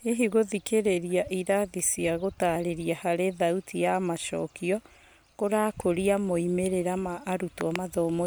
Hihi gũthikĩrĩria ĩrathi cia gũtarĩria harĩ thauti ya macokio kũrakũria moimĩrĩra na arutwo mathomo-inĩ